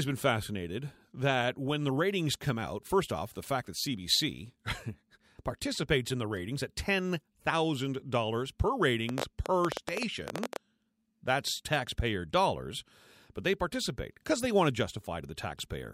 been fascinated that when the ratings come out, first off, the fact that CBC participates in the ratings at $10,000 per ratings per station, that's taxpayer dollars, but they participate because they want to justify to the taxpayer